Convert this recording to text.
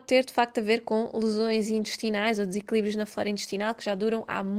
ter de facto a ver com lesões intestinais ou desequilíbrios na flora intestinal que já duram há